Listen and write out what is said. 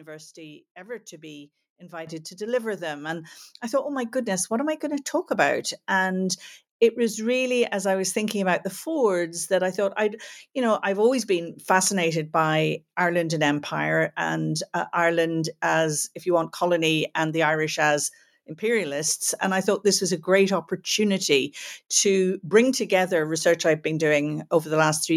University ever to be invited to deliver them, and I thought, oh my goodness, what am I going to talk about? And it was really as I was thinking about the Fords that I thought I'd, you know, I've always been fascinated by Ireland and empire and uh, Ireland as, if you want, colony and the Irish as imperialists. And I thought this was a great opportunity to bring together research I've been doing over the last three